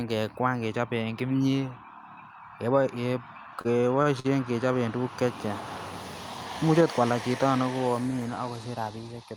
kekwany kechoben kimyet keboishen kechoben tuguk chechang, imuche ot kwalda chito ne komine ak kosich rabishek che